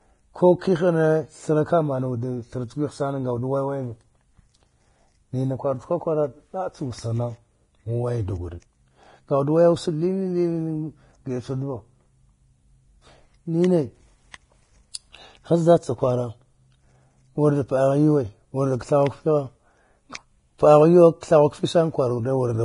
ku kihi ni, thure ka mana wude thri ci gwihi sana a wude waway va nina kwara kukur, laba ca wasana mu wudugwre a wuda way wasanava lilinge gida ca wudava, nine kha dada ca kwara wire da pahu yuwe wire da kethu ketha pahu vuwe da kethu kfe kwara wude, wire da